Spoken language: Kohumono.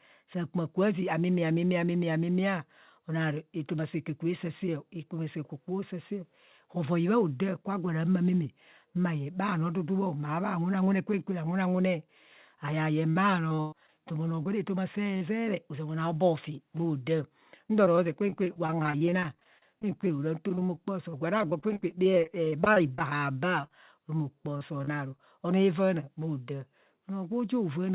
saa ku ba umia ni re anaa ru, etoma saa kuba sasạạ kuba sasaa ọ hovoibha daa kwa gwo ara humo ameme ma ye bha nodudu bho ma bha wune awunee, kwen kwen awune ayaye ma onoo, onoo gwere etoma sezere ozama onoo a bhọ fi bho daa, nto ro ze, kwen kwen gwan hayina, kwen kwen ara nta orom okpaa oosoo, fon obho bhaiba habha, orom ma kpaa aosoo ona ru onoo avaava bho da, onoo gwo jo vaana